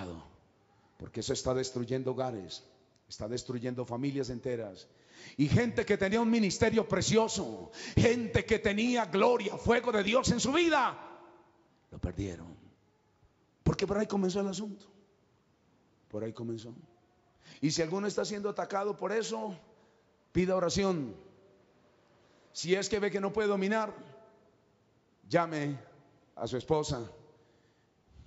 porque eso está destruyendo hogares. Está destruyendo familias enteras. Y gente que tenía un ministerio precioso, gente que tenía gloria, fuego de Dios en su vida, lo perdieron. Porque por ahí comenzó el asunto. Por ahí comenzó. Y si alguno está siendo atacado por eso, pida oración. Si es que ve que no puede dominar, llame a su esposa.